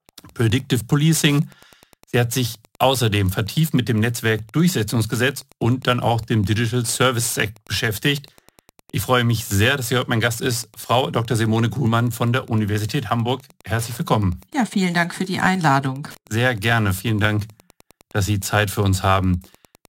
Predictive Policing. Sie hat sich außerdem vertieft mit dem Netzwerkdurchsetzungsgesetz und dann auch dem Digital Services Act beschäftigt. Ich freue mich sehr, dass sie heute mein Gast ist, Frau Dr. Simone Kuhlmann von der Universität Hamburg. Herzlich willkommen. Ja, vielen Dank für die Einladung. Sehr gerne. Vielen Dank, dass Sie Zeit für uns haben.